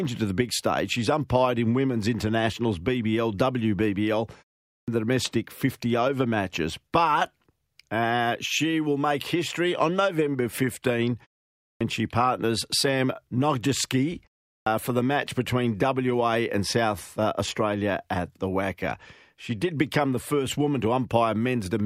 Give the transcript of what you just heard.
to the big stage. She's umpired in women's internationals, BBL, WBBL, and the domestic 50 over matches. But uh, she will make history on November 15 when she partners Sam Nogajski uh, for the match between WA and South uh, Australia at the WACA. She did become the first woman to umpire men's